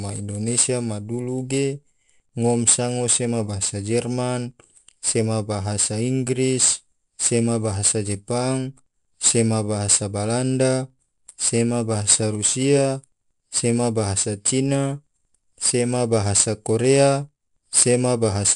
indonesia ma dulu ge ngom sango sema bahasa jerman, sema bahasa inggris, sema, bahasa jepang, sema bahasa balanda, sema bahasa rusia, sema bahasa cina, sema bahasa korea. sema bahasa